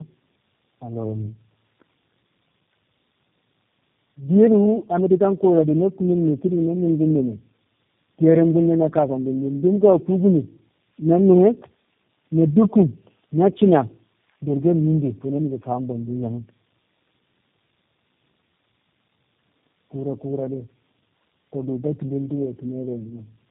a lo̱o̱ yonge̱. Diyel wu̱ na mi̱ ka ku̱u̱ra na kunel mi̱ ki̱ni̱ng na nyi̱mki̱n ne̱ me̱ ti̱ye̱ru̱mbu̱l na kakambu̱l nye̱ dum ka kubine na nunge̱ na dukkum na shina do̱r nunde ni̱bi̱ faam bwe̱ndu̱ yange̱. Ƙu̱u̱ra ku̱u̱ra de̱ ko̱du̱ Batile diwe ti̱me̱ ko̱nu̱n o̱